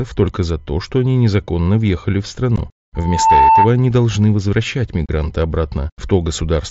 только за то, что они незаконно въехали в страну. Вместо этого они должны возвращать мигранта обратно в то государство,